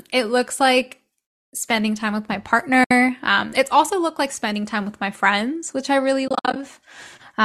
it looks like spending time with my partner. Um, it's also looked like spending time with my friends, which I really love.